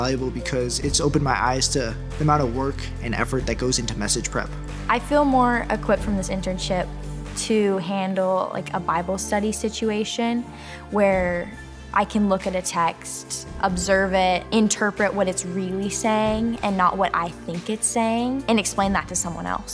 valuable because it's opened my eyes to the amount of work and effort that goes into message prep. I feel more equipped from this internship to handle like a Bible study situation where I can look at a text, observe it, interpret what it's really saying and not what I think it's saying, and explain that to someone else.